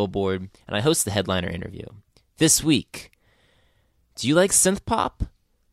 Billboard, and I host the headliner interview. This week, do you like synth pop?